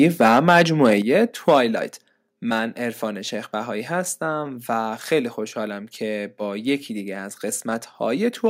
و مجموعه توایلایت من عرفان شیخ بهایی هستم و خیلی خوشحالم که با یکی دیگه از قسمت های